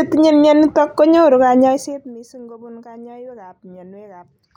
chetinye mionitok konyoru kanyoiset mising kobun kanyoikab mionwekab